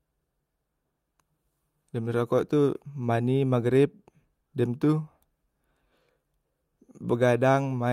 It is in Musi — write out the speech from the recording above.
dem beli rokok tu mandi, magreb, dem tu begadang